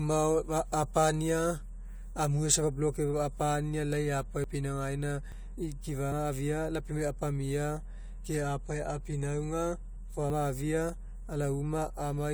uma ao fapania mue safa block'ai fapania lainapae pinauga gaina ikifaga afia lai apimai apamia ke pinauga foama afia alao uma amai